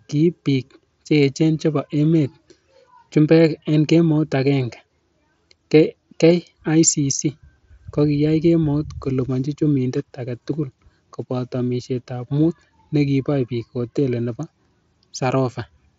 kiib bik che echen chebo emetab chumbek en kemout agenge, KICC ko kiyai kemout koliponyi chumindet agetugul, koboto omisietab mut nekiboe bik hoteli nebo Sarova.